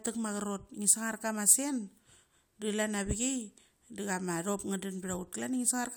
thek ma achratnge sangchar kama asen de klan avik chia da chama athop ngdan beut klan chia nge sangchar